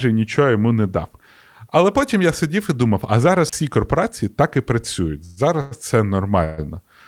нічого йому не дав. Але потім я сидів і думав: а зараз всі корпорації так і працюють. Зараз це нормально.